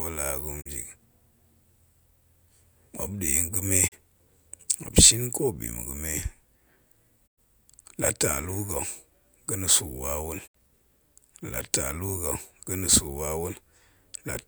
la'a ga̱njik, muop ndenga̱me muop shin ko bima̱ ga̱me, la ta luu ga̱ ga̱na̱ su wawul, la ta luu ya̱ ga̱